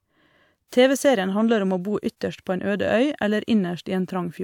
TV-serien handler om å bo ytterst på en øde øy eller innerst i en trang